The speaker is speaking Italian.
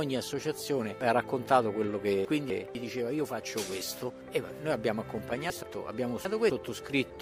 ogni associazione ha raccontato quello che quindi diceva io faccio questo e noi abbiamo accompagnato questo, abbiamo sottoscritto